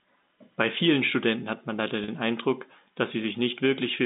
Bei vielen Studenten hat man leider den Eindruck, dass sie sich nicht wirklich für